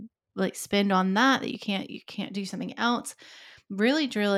like spend on that that you can't you can't do something else? Really drill